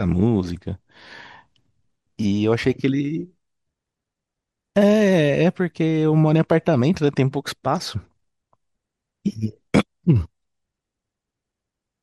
música. E eu achei que ele... É, é é porque eu moro em apartamento, né? Tem pouco espaço. E-